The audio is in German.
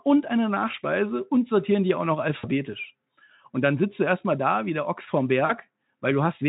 und eine Nachspeise und sortieren die auch noch alphabetisch. Und dann sitzt du erstmal da wie der Ochs vom Berg, weil du hast